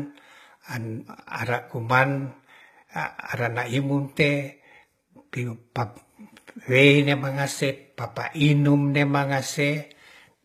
ara kuman arana imbut te papa indum ne mangase